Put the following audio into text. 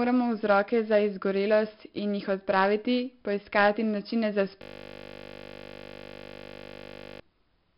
moramo vzroke za izgorelost in jih odpraviti, poiskati načine za